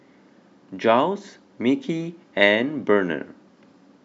Jiles Micky and Burnell